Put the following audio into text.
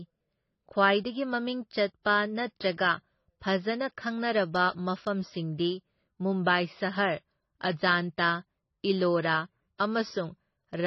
ꯈ꯭ꯋꯥꯏꯗꯒꯤ ꯃꯃꯤꯡ ꯆꯠꯄ ꯅꯠꯇ꯭ꯔꯒ ꯐꯖꯅ ꯈꯪꯅꯔꯕ ꯃꯐꯝꯁꯤꯡꯗꯤ ꯃꯨꯝꯕꯥꯏ ꯁꯍꯔ, ꯑꯖꯥꯟꯇꯥ, ꯏꯂꯣꯔꯥ ꯑꯃꯁꯨꯡ